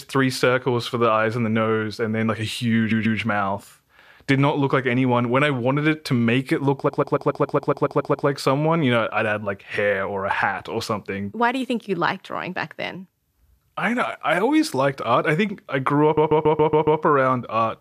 three circles for the eyes and the nose and then like a huge mouth. Did not look like anyone. When I wanted it to make it look like someone, you know, I'd add like hair or a hat or something. Why do you think you liked drawing back then? I I always liked art. I think I grew up around art